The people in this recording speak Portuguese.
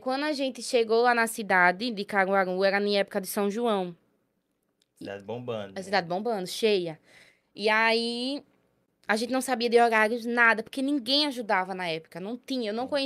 quando a gente chegou lá na cidade de Caruaru, era na época de São João. Cidade bombando. A né? cidade bombando, cheia. E aí a gente não sabia de horários, nada, porque ninguém ajudava na época. Não tinha, eu não